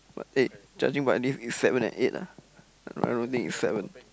eh judging by this it's seven and eight lah I don't think it's seven